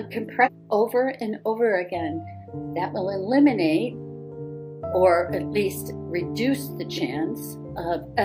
compressing over and over again. That will eliminate or at least reduce the chance of